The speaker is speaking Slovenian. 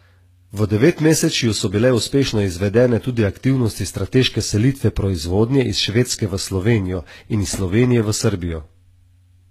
V devetmesečju so bile uspešno izvedene tudi aktivnosti strateške selitve proizvodnje iz Švedske v Slovenijo in iz Slovenije v Srbijo.